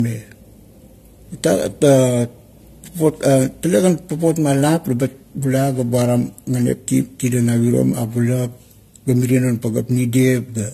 me talegan papotma lap labat bula ga buaram nganep ti, tidang navirom abulap ga mirie non pagap, nidep ga